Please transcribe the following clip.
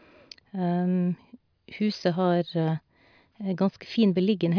Huset har ganske fin beliggenhet.